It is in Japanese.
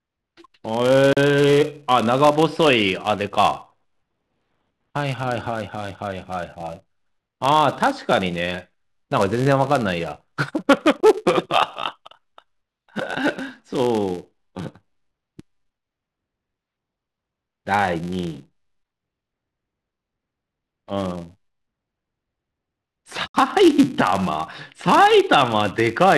えー、あ、長細い、あれか。はいはいはいはいはいはいはい。ああ、確かにね。なんか全然わかんないや。そう。第2位。うん。埼玉。埼玉でか